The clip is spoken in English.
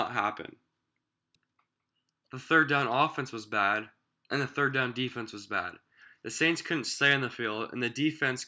happen. The third down offense was bad, and the third down defense was bad. The Saints couldn't stay on the field, and the defense